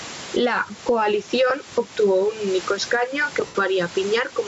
La coalición obtuvo un único escaño que ocuparía Piñar como